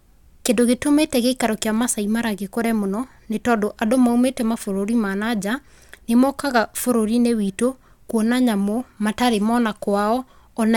kĩndũ gĩtũmĩte gĩikaro kĩa Maasai Mara gũkũra mũno nĩtondũ andũ maũmĩte mabũrũri ma na nja nĩmokaga bũrũriinĩ witũ kuona nyamũ matarĩ mona kwao ona